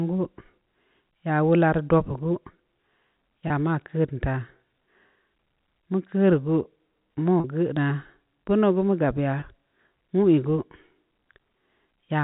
gu, aah wola rii don yi gu, ya maa keudn taa, mu keurii geu, mau geuhnaa, beuno geu mu gab ya nwui geu, ya